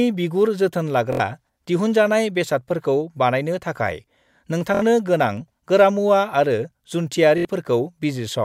बिगुर जोथोन लाग्रा दिहुनजानाय बेसादफोरखौ बानायनो थाखाय नोंथांनो गोनां गोरामुवा आरो जुनथियारिफोरखौ बिजिरसं।